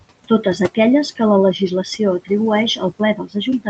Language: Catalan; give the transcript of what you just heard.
Totes aquelles que la legislació atribueix al Ple dels